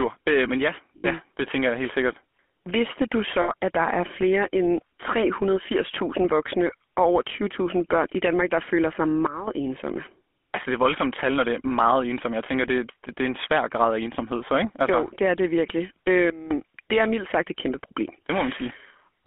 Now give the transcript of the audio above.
Øh, men ja, ja, det tænker jeg helt sikkert. Vidste du så, at der er flere end 380.000 voksne og over 20.000 børn i Danmark, der føler sig meget ensomme. Altså, det er voldsomt tal, når det er meget ensomt. Jeg tænker, det, det, det er en svær grad af ensomhed, så ikke? Altså... Jo, det er det virkelig. Øhm, det er mildt sagt et kæmpe problem. Det må man sige.